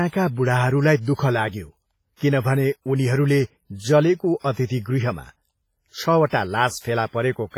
बुढाहरूलाई दुःख लाग्यो, किनभने उनीहरूले जलेको अतिथिगृहमा छवटा लाश फेला परेको